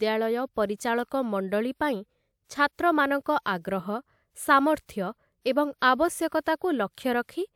ବିଦ୍ୟାଳୟ ପରିଚାଳକ ମଣ୍ଡଳୀ ପାଇଁ ଛାତ୍ରମାନଙ୍କ ଆଗ୍ରହ ସାମର୍ଥ୍ୟ ଏବଂ ଆବଶ୍ୟକତାକୁ ଲକ୍ଷ୍ୟ ରଖି